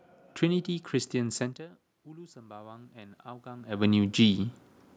Trinity Christian Centre Ulu Sembawang and Hougang Avenue G